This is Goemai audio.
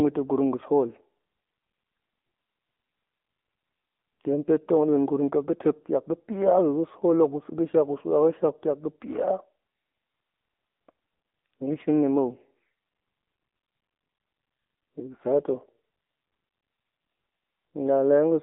nita̱ gurum ga̱ sool, de npet tong nḏiin gurum ƙek ma̱ tep, ḵiak ga̱ pia ga̱ ga̱ sool hok gu sa̱ ga̱sak, gu swa ga̱shak, ƙiak ga̱ pia tong ga̱ shin ni mou, bi ga̱ sa ta̱, na la hen ga̱